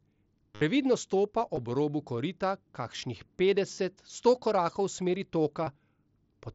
Previdno stopa ob robu korita kakšnih petdeset, sto korakov v smeri toka,